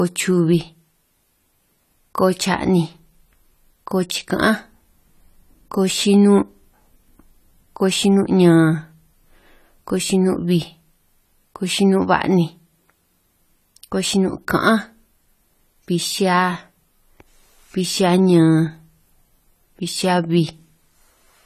chubij, ko cha'ninj, ko chika'anj, ko chinun', ko chinun ñan, ko chinun' bij, ko chinun' ba'ninj, ko chinun ka'anj, bij xihia, bij xihia ñan, bij xihia bij,